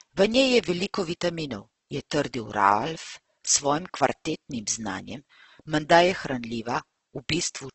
V njej je veliko vitaminov, je trdil Ralf s svojim kvartetnim znanjem, menda je hranljiva, v bistvu